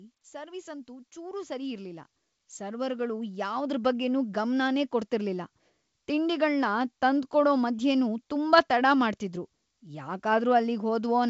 Service ಅಂತೂ ಚೂರೂ ಸರಿಯಿರ್ಲಿಲ್ಲ. ಸರ್ವರ್‌ಗಳು ಯಾವ್ದ್ರ ಬಗ್ಗೆನೂ ಗಮ್ನನೇ ಕೊಡ್ತಿರ್ಲಿಲ್ಲ, ತಿಂಡಿಗಳ್ನ ತಂದ್ಕೊಡೋ ಮಧ್ಯೆನೂ ತುಂಬಾ ತಡ ಮಾಡ್ತಿದ್ರು. ಯಾಕಾದ್ರೂ ಅಲ್ಲಿಗ್ ಹೋದ್ವೋ‌